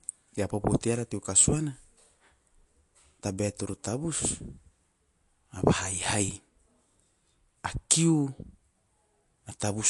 karoho,